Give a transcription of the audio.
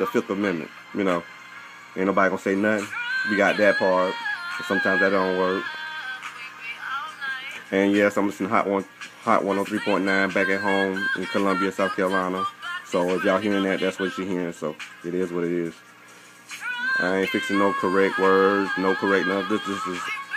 the Fifth Amendment. You know, ain't nobody gonna say nothing. We got that part. Sometimes that don't work. And yes, I'm listening to Hot One, Hot 103.9 back at home in Columbia, South Carolina. So if y'all hearing that, that's what you're hearing. So it is what it is. I ain't fixing no correct words, no correct nothing. This, this is